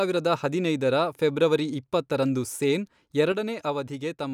ಸಾವಿರದ ಹದಿನೈದರ, ಫೆಬ್ರವರಿ ಇಪ್ಪತ್ತರಂದು ಸೇನ್, ಎರಡನೇ ಅವಧಿಗೆ ತಮ್ಮ